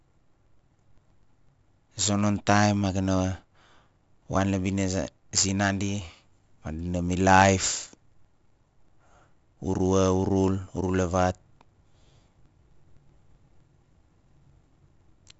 zonon taim ma ga na wan la bina ze- zinandi madina milaif urua, urul, urulavat